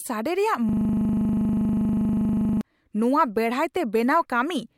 ᱥᱟᱰᱮ ᱨᱮᱭᱟᱜ ᱱᱚᱣᱟ ᱵᱮᱲᱦᱟᱭᱛᱮ ᱵᱮᱱᱟᱣ ᱠᱟᱹᱢᱤ